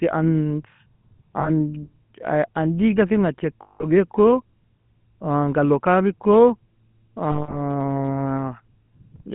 an an digdakir nacheku, doge ko, galokabi ko,